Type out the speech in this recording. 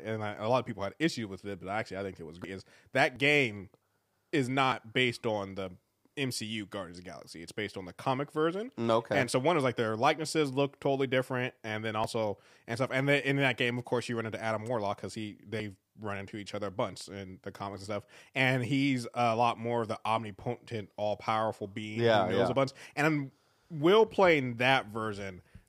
and I, a lot of people had issue with it, but actually I think it was great. Is that game is not based on the MCU Guardians of Galaxy. It's based on the comic version. Okay. And so one is like their likenesses look totally different, and then also and stuff. And then in that game, of course, you run into Adam Warlock because he they run into each other a bunch in the comics and stuff. And he's a lot more of the omnipotent, all powerful being yeah, who knows yeah. a bunch. And Will playing that version